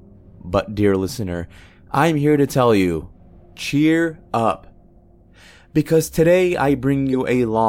But, dear listener, I'm here to tell you cheer up. Because today I bring you a